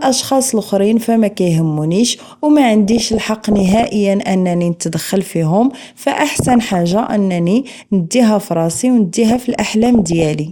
الاشخاص الخرين فمكيهمونيش و ما عنديش الحق نهائيا انني نتدخل فيهم فأحسن حاجة انني نديها فراسي و نديها فالاحلام ديالي